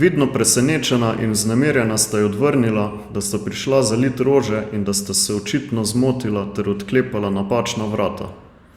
Vidno presenečena in vznemirjena sta ji odvrnila, da sta prišla zalit rože in da sta se očitno zmotila ter odklepala napačna vrata.